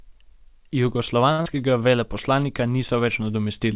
Jugoslovanskega veleposlanika niso več nadomestili.